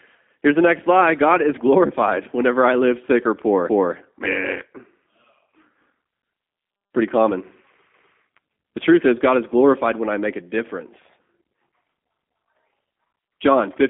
Here's the next lie God is glorified whenever I live sick or poor. Meh. Pretty common. The truth is, God is glorified when I make a difference. John